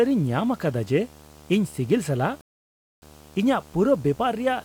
ᱧᱟᱢ ᱟᱠᱟᱫᱟ ᱡᱮ ᱤᱧ ᱥᱤᱜᱤᱞ ᱥᱟᱞᱟᱜ ᱤᱧᱟᱜ ᱯᱩᱨᱟᱹ ᱵᱮᱯᱟᱨ ᱨᱮᱭᱟᱜ